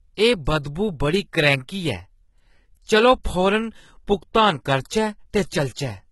एह् बदबू बड़ी करैं‌ह्‌की ऐ। चलो फौरन भुगतान करचै ते चलचै।